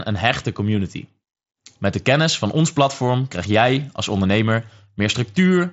een hechte community. Met de kennis van ons platform krijg jij als ondernemer meer structuur,